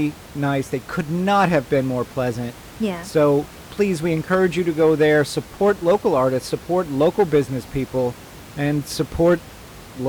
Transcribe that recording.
nice. They could not have been more pleasant. Yeah. So please, we encourage you to go there, support local artists, support local business people, and support